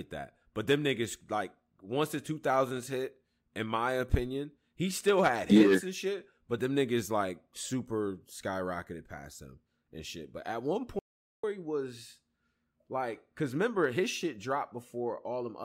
that. But them niggas, like, once the 2000s hit, in my opinion, he still had hits yeah. and shit, but them niggas, like, super skyrocketed past him and shit. But at one point, Nori was, like, cause remember, his shit dropped before all them